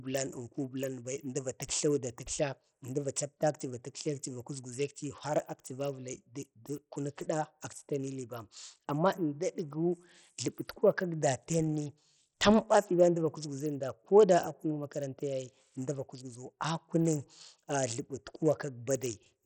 bəlan annku bəlanbai. ʒmda va də təktla. ʒmda va chaptakchi va təktla chi, a kuʒkuʒekchi har akchi, a kuʒkuʒekchi har akchi va vəlayi də kunuk da har dani ili bam. amma əmda udgu jləbətkuwa kak datenni tamba fiba ənda ba kusʒkuʒe əndi koda a kunu makaranta yaye, ʒmdo a kunuk jlabətkuwa kak bade